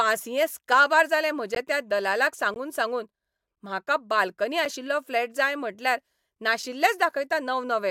पासियेंस काबार जालें म्हजें त्या दलालाक सांगून सांगून. म्हाका बाल्कनी आशिल्लो फ्लॅट जाय म्हटल्यार नाशिल्लेच दाखयता नवनवे!